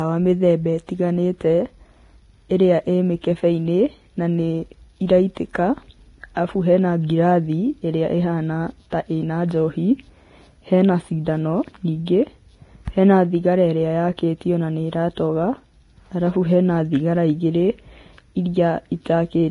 mĩthemba ĩtiganĩte, ĩrĩa ĩ mĩkebe-inĩ na nĩ iraitĩka, arabu hena ngirathi ĩrĩa ĩhana ta ĩna njohi, hena cindano nyingĩ, hena thigara ĩrĩa yakĩtio na nĩ iratoga, arabu hena thigara igĩrĩ iria itakĩtio